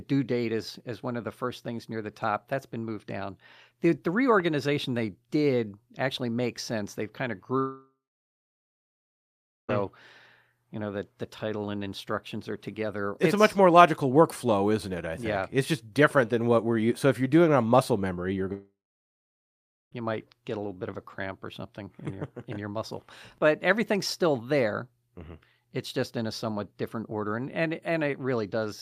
due date as, as one of the first things near the top. That's been moved down. The, the reorganization they did actually makes sense. They've kind of grouped So, you know, the, the title and instructions are together. It's, it's, a much more logical workflow, isn't it? I think. Yeah. It's just different than what we're So, if you're doing it on muscle memory, you're You might get a little bit of a cramp or something in your, in your muscle. But everything's still there. Mm-hmm it's just in a somewhat different order and and and it really does